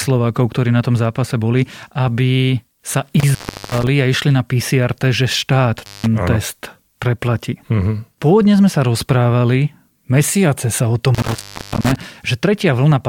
Slovákov, ktorí na tom zápase boli, aby sa a išli na PCR test, že štát ten ano. test preplatí. Uh-huh. Mhm. Pôvodne sme sa rozprávali, mesiace sa o tom že tretia vlna